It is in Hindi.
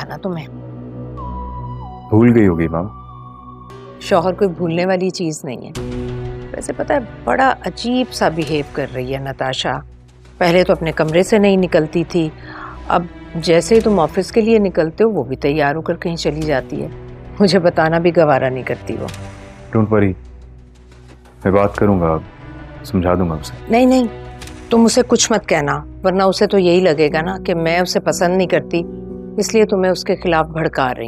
था ना तुम्हें भूल गई होगी माम शोहर कोई भूलने वाली चीज़ नहीं है वैसे पता है बड़ा अजीब सा बिहेव कर रही है नताशा पहले तो अपने कमरे से नहीं निकलती थी अब जैसे ही तुम ऑफिस के लिए निकलते हो वो भी तैयार होकर कहीं चली जाती है मुझे बताना भी गवारा नहीं करती वो डोंट वरी मैं बात करूंगा समझा दूंगा उसे नहीं नहीं तुम उसे कुछ मत कहना वरना उसे तो यही लगेगा ना कि मैं उसे पसंद नहीं करती इसलिए तुम्हें तो उसके खिलाफ भड़का रही